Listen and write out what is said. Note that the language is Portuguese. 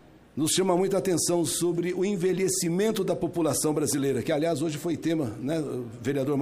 nos chama muita atenção sobre o envelhecimento da população brasileira, que aliás hoje foi tema, né, vereador